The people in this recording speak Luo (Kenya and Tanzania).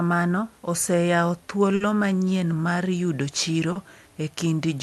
kamano oseyawo thuolo manyien mar yudo chiro e kind